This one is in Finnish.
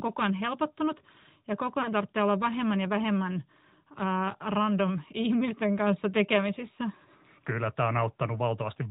koko ajan helpottunut ja koko ajan tarvitsee olla vähemmän ja vähemmän – random ihmisten kanssa tekemisissä? Kyllä tämä on auttanut valtavasti